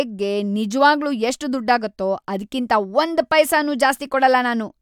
ಕೇಕ್‌ಗೆ ನಿಜ್ವಾಗ್ಲೂ ಎಷ್ಟ್‌ ದುಡ್ಡಾಗತ್ತೋ ಅದ್ಕಿಂತ ಒಂದ್‌ ಪೈಸೆನೂ ಜಾಸ್ತಿ ಕೊಡಲ್ಲ ನಾನು!